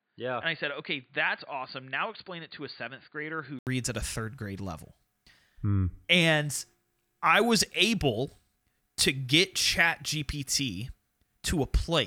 Yeah. And I said, okay, that's awesome. Now explain it to a seventh grader who reads at a third grade level. Hmm. And I was able to get Chat GPT to a place